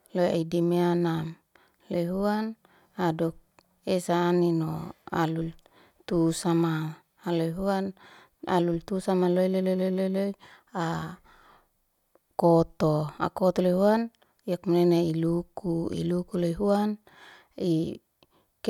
loya aidi yanam loy huan adouk esa aninho alul tu sama aloy huan al loy tusama tu loy loy loy loy ha koto, ah koto le huan yak naini iluku, iluku loy huan ei